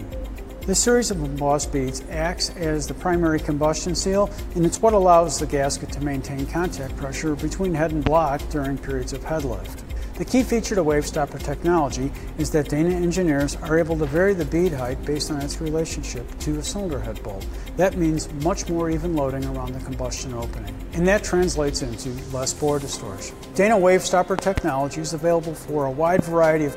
This series of embossed beads acts as the primary combustion seal, and it's what allows the gasket to maintain contact pressure between head and block during periods of head lift. The key feature to WaveStopper technology is that Dana engineers are able to vary the bead height based on its relationship to a cylinder head bolt. That means much more even loading around the combustion opening, and that translates into less bore distortion. Dana WaveStopper technology is available for a wide variety of